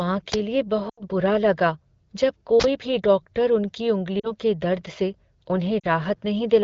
माँ के लिए बहुत बुरा लगा जब कोई भी डॉक्टर उनकी उंगलियों के दर्द से उन्हें राहत नहीं दिला